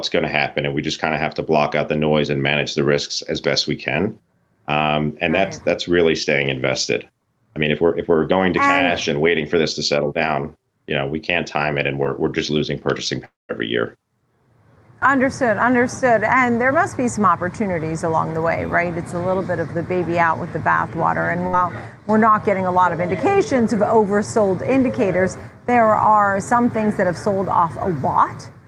going to happen, and we just kind of have to block out the noise and manage the risks as best we can. Um, and right. that's that's really staying invested. I mean, if we're if we're going to cash and waiting for this to settle down, you know, we can't time it, and we're we're just losing purchasing every year. Understood, understood. And there must be some opportunities along the way, right? It's a little bit of the baby out with the bathwater. And while we're not getting a lot of indications of oversold indicators, there are some things that have sold off a lot.